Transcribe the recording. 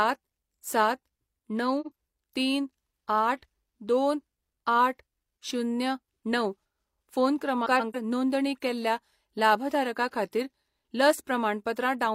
सात, सात, णव, तीन आठ, दोन, आठ, शुन्य, णव फोन क्रमांकार नोंदणी केल्ल्या लाभधारका खातीर लस प्रमाणपत्रां